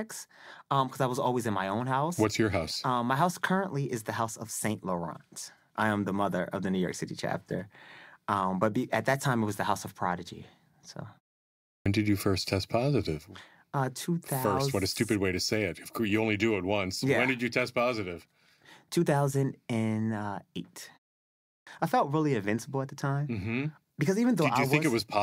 because um, I was always in my own house. What's your house? Um, my house currently is the house of St. Laurent. I am the mother of the New York City chapter. Um, but be, at that time, it was the house of Prodigy. So, When did you first test positive? Uh, 2000. First, what a stupid way to say it. You only do it once. Yeah. When did you test positive? 2008. Uh, I felt really invincible at the time. Mm-hmm. Because even though did you I think it was